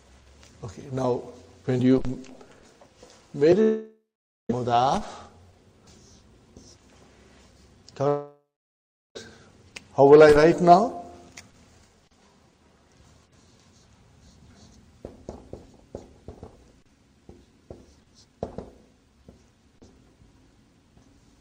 okay now when you made it Mudaf, got how will I write now